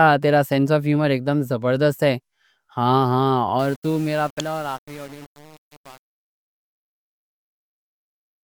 تیرا سینس آف ہیومر اکتم زبردست ہے۔ ہاں ہاں، اور تُو میرا پہلا اور آخری آڈینس ہوگا، کیا باقی لوگ مجھے سٹیج سے اتار ہاں ہاں ہاں ہاں،